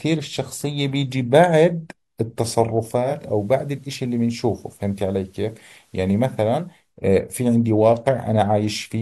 الشخصية بيجي بعد التصرفات أو بعد الإشي اللي بنشوفه فهمتي علي كيف؟ يعني مثلا آه، في عندي واقع أنا عايش